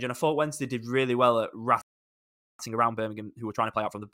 And I thought Wednesday did really well at ratting around Birmingham, who were trying to play out from the